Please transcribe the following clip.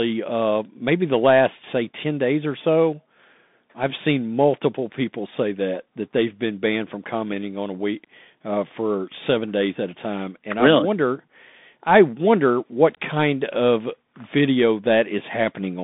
uh, maybe the last say ten days or so, I've seen multiple people say that that they've been banned from commenting on a week uh, for seven days at a time, and really? I wonder, I wonder what kind of video that is happening